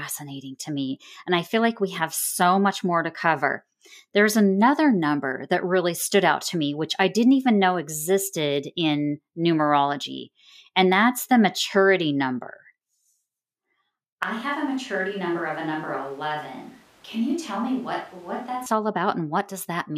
fascinating to me and I feel like we have so much more to cover. There's another number that really stood out to me which I didn't even know existed in numerology and that's the maturity number. I have a maturity number of a number 11 can you tell me what what that's all about and what does that